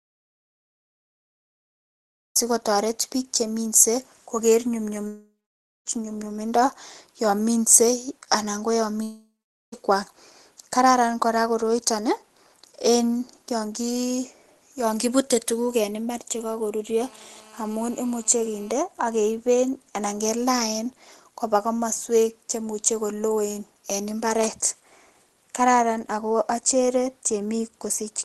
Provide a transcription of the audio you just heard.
asikotoret biik cheminse kogeer nyumnyumindo nyumnyumindo yoon minse anan ko yomine kwaak kararan koraa koroiton ii en yon kiibute tuguk en imbar chegagoruryo omun kimuche kinde ak keiben anan kelaen koba komosweek chemuche koloen etn imbareet kararan ago ocheree temiik kosich